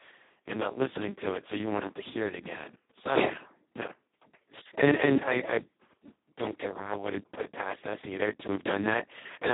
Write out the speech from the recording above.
and not listening to it, so you won't have to hear it again. So yeah, yeah. And and I, I don't get around. I wouldn't put it past us either to have done that. And